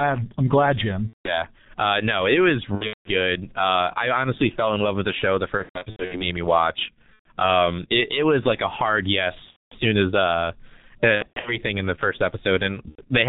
glad. I'm glad, Jim. Uh, no, it was really good. Uh, I honestly fell in love with the show the first episode you made me watch. Um, it, it, was like a hard yes soon as uh, uh everything in the first episode, and they